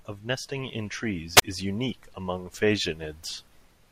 of nesting in trees is unique among phasianids.